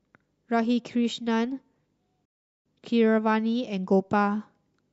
Radhakrishnan Keeravani and Gopal